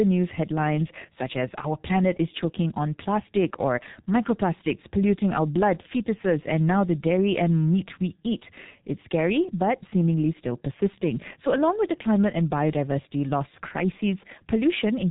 news headlines, such as our planet is choking on plastic or microplastics polluting our blood, fetuses, and now the dairy and meat we eat. It's scary, but seemingly still persisting. So, along with the climate and biodiversity loss crises, pollution,